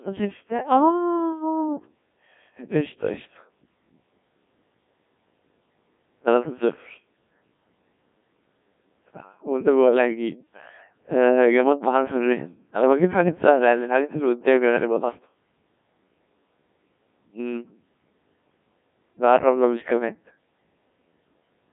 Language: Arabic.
طاجستا آه قشطة قشطة 3 صفر وأنت بيبقى لهجي آه جماد بحرف الر أنا بجيب حاجات سهلة يعني الحاجات اللي قدامي غالبا أصلا امم لا الرملة مش جماد